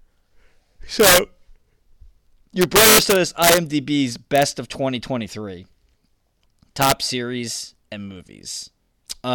So, your brother said it's IMDb's best of 2023, top series, and movies.